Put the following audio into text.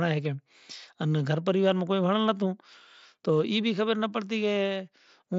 بھمڑاوے کیم کہ گھر پریوار موں کوئی بھنڑل نتوں تو ای بھی خبر نہ پڑتی کہ